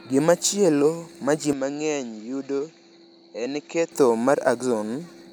Gimachielo ma ji mang’eny yudo en ketho mar axon